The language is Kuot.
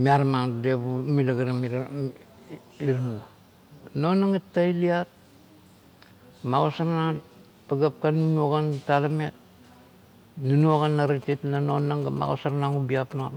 miaramam dadevup mila kiram ina nuo. Nonang it tatailit, magosarnang pagap nunuo kan talamet. Nunuo kan narit it la nonang ga magosarmang ubiap nuang,